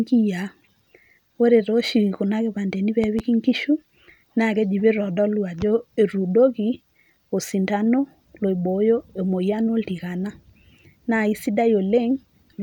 nkiyiaa. Ore toshi kuna kipandeni pepiki nkishu, na keji pitodolu ajo etuudoki, oisindano, loibooyo emoyian oltikana. Na isidai oleng',ilo